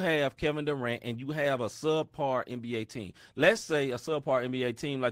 have Kevin Durant and you have a subpar NBA team, let's say a subpar NBA team like